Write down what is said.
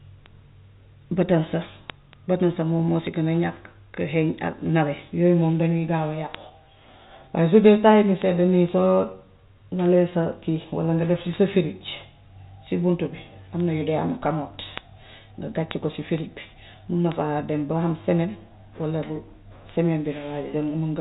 batañsa. Batañsa moom moo ci gën a ñàkk a xeeñ ak nawe. Yooyu moom dañuy gaaw a yàqu. Waaye su dee time sedd nii soo nalee sa kii walla nga def ci sa firig, si buntu bi, am yu daa am kamoot, nga gàcc ko ci firig bi. Mun na faa dem ba ham semaine walla bu semaine biy waaj a jeex mun nga